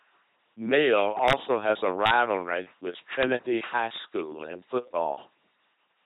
Male also has a rivalry with Trinity High School in football.